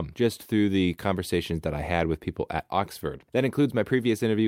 just through the conversations that I had with people at Oxford. That includes my previous interview